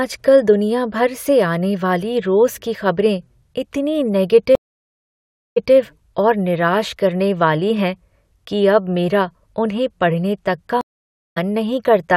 आजकल दुनिया भर से आने वाली रोज़ की खबरें इतनी नेगेटिव और निराश करने वाली हैं कि अब मेरा उन्हें पढ़ने तक का मन नहीं करता